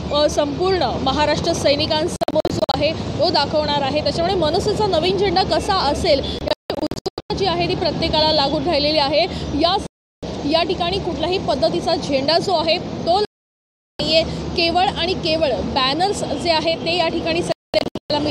संपूर्ण महाराष्ट्र सैनिकांसमोर जो आहे तो दाखवणार आहे त्याच्यामुळे मनसेचा नवीन झेंडा कसा असेल याची उत्सुकता जी आहे ती प्रत्येकाला लागून राहिलेली आहे यासाठी या ठिकाणी कुठल्याही पद्धतीचा झेंडा जो आहे तो नाही आहे केवळ आणि केवळ बॅनर्स जे आहे ते या ठिकाणी सगळीकडे बघायला